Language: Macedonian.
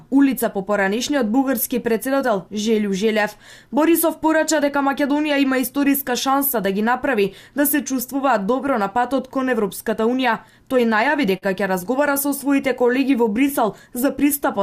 улица по поранешниот бугарски председател Желју Желев. Борисов порача дека Македонија има историска шанса да ги направи да се чувствуваат добро на патот кон Европската унија. Тој најави дека ќе разговара со своите колеги во Брисал за пристапот